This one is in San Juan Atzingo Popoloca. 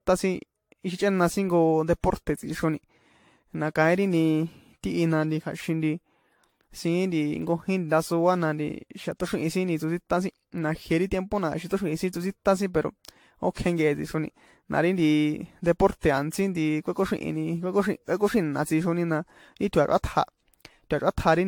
sin ixi chꞌéna sin ijnko deporte̱ tsixroni na ka´ín ri nti tíhi na kja̱xin nti siín nti nkojin ndasoa na nti xa̱ tóxrihi̱n sin tsotsíta sin na jie ri tiempo na xi tóxrihi̱n tsotsíta sin pero ókje nkehe tsixroni na ri deporte̱ a̱ntsí nti kuékoxríhi̱ni kuekoxri kuékoxrina tsixroni na ti tjoa̱chrátja ri